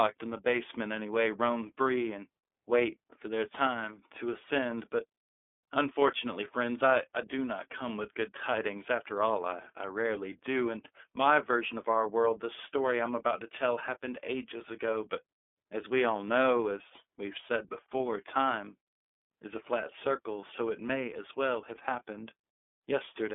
locked in the basement anyway, roam free and wait for their time to ascend. But unfortunately, friends, I, I do not come with good tidings. After all, I, I rarely do. And my version of our world, the story I'm about to tell happened ages ago, but as we all know, as we've said before, time is a flat circle, so it may as well have happened yesterday.